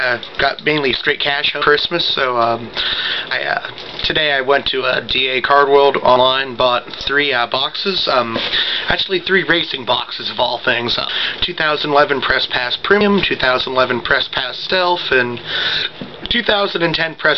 uh, got mainly straight cash homie Christmas, so um, I uh, Today I went to a DA Card World online, bought three uh, boxes, um, actually three racing boxes of all things. Um, 2011 Press Pass Premium, 2011 Press Pass Stealth, and 2010 Press